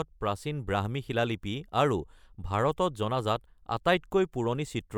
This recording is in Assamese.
প্ৰাচীন ব্ৰাহ্মী শিলালিপি আৰু ভাৰতত জনাজাত আটাইতকৈ পুৰণি চিত্ৰ